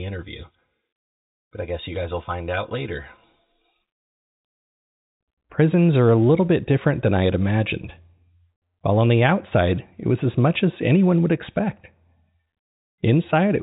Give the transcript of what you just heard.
interview. But I guess you guys will find out later. Prisons are a little bit different than I had imagined. While on the outside, it was as much as anyone would expect. Inside, it